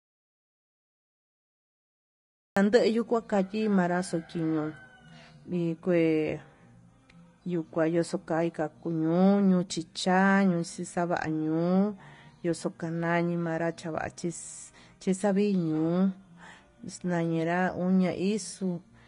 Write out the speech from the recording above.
tandeyu kuakavi tandanra xukii ño'o, vikue yuu kuxu kaika kuiño'o ñoño yuchicha ñuu nuxixava ñuu yuxukanrañi kuanra xavachí chixavii ñuu añenrá, vixuu